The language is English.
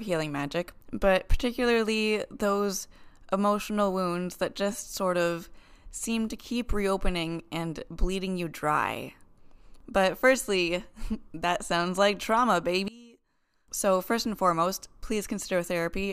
healing magic, but particularly those emotional wounds that just sort of seem to keep reopening and bleeding you dry. But firstly, that sounds like trauma, baby. So, first and foremost, please consider therapy